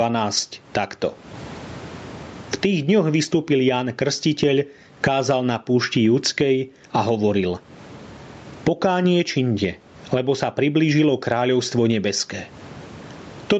12 takto. V tých dňoch vystúpil Ján Krstiteľ, kázal na púšti Judskej a hovoril Pokánie činde, lebo sa priblížilo kráľovstvo nebeské. Toto